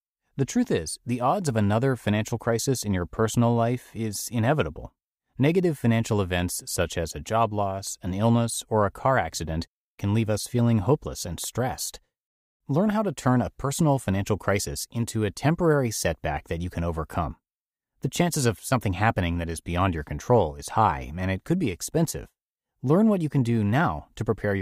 the truth is, the odds of another financial crisis in your personal life is inevitable. Negative financial events such as a job loss, an illness, or a car accident can leave us feeling hopeless and stressed. Learn how to turn a personal financial crisis into a temporary setback that you can overcome. The chances of something happening that is beyond your control is high, and it could be expensive. Learn what you can do now to prepare your